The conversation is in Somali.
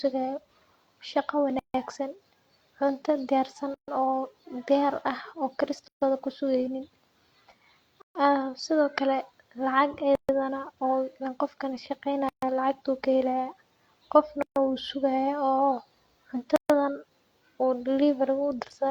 hubsanayo shaqa wanagsan cunta diyarsan oo diyar ah oo karis kasugeynin sithokale lacag iyadhana qofka shaqeynaya lacag ayu ka helaya qofna wusigaya oo cuntadha u delivery udirsadhe